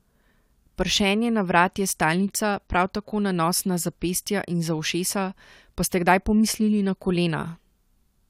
Pršenje na vrat je stalnica, prav tako nanos na zapestja in za ušesa, pa ste kdaj pomislili na kolena?